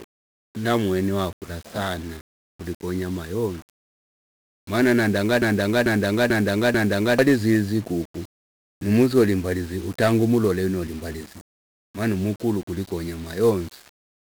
Namuweni wakula sana kulikoni anyama yonsi maana nanda ngali mbali zizi kuku nu muzo ali mbali zii utange unulole wino ali mbali zii maana umukulu kuliko anyama yonsi.